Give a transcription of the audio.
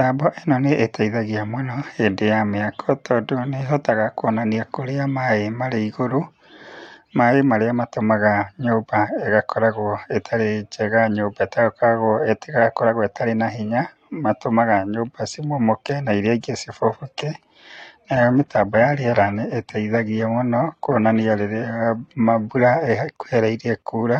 Mĩtambo ĩno nĩĩteithagia mũno, hĩndĩ ya mĩako tondũ nĩhotaga kuonania kũrĩa maĩ marĩ igũrũ, maĩ marĩa matũmaga nyũmba igakoragũo ĩtarĩ njega nyũmba ĩtakoragũo, ĩtakoragũo ĩtarĩ na hinya, matũmaga nyũmba cimomoke na iria ingĩ ciboboke, nayo mĩtambo ya rĩera nĩĩteithagia mũno, kuonania rĩrĩa ma mbura ĩha, ĩkuhĩrĩirie kura,